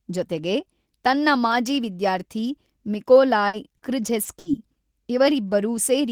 ಜೊತೆಗೆ ತನ್ನ ಮಾಜಿ ವಿಧ್ಯಾರ್ಥಿ ಮಿಕೋಲಾಯ್ ಕೃಝೆಸ್ಕಿ ಇವರಿಬ್ಬರೂ ಸೇರಿ